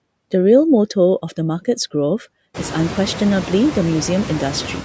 the real motor of the market's growth is unquestionably the museum industry